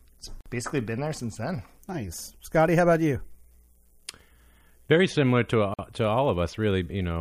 it's basically been there since then nice scotty how about you very similar to uh, to all of us really you know